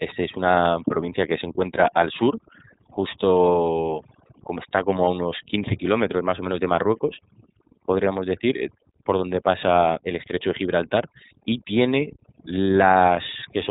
Este es una provincia que se encuentra al sur, justo como está como a unos 15 kilómetros más o menos de Marruecos, podríamos decir, eh, por donde pasa el estrecho de Gibraltar, y tiene las que son